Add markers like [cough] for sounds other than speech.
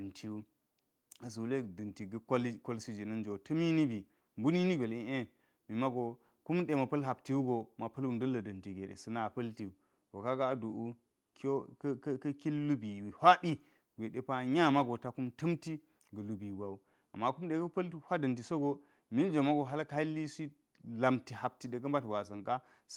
da̱nti wu asa̱ wule da̱nti kal, kol si jina̱n jwo ta̱mi ni bi, mbunini gwel i’e mi mago kunɗe ma̱ pal hapti wugo ma pa̱l wundal ga da̱nti gede sena palti wu. To kaga a dukwu kiwo [hesitation] kin lubu wi hwa bi gwe depa nya mago ta kun ta̱mti ga̱ lubi gwa wu. Ama kumɗe ka̱ pa̱l hwa da̱n sogo mil jwa mago ka yilisi lamti hapti ɗa̱ ka̱ mbatl gwa sa̱ nka.